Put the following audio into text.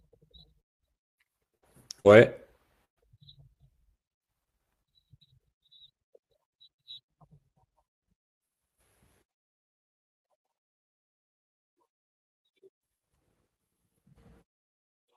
Ouais.